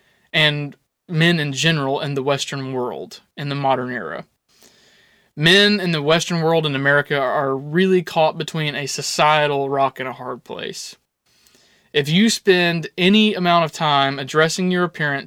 and men in general in the Western world in the modern era men in the Western world in America are really caught between a societal rock and a hard place. If you spend any amount of time addressing your appearance